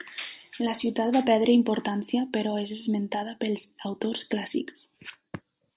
La ciutat va perdre importància però és esmentada pels autors clàssics.